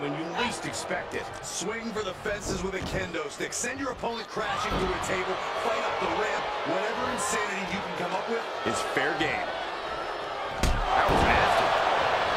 when you least expect it. Swing for the fences with a kendo stick. Send your opponent crashing through a table. Fight up the ramp. Whatever insanity you can come up with is fair game. That was nasty.